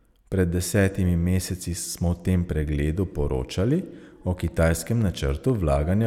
Pred desetimi meseci smo v tem pregledu poročali o kitajskem načrtu vlaganja